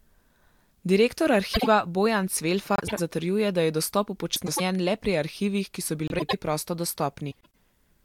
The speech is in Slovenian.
Direktor Arhiva Bojan Cvelfar zatrjuje, da je dostop upočasnjen le pri arhivih, ki so bili prej prosto dostopni.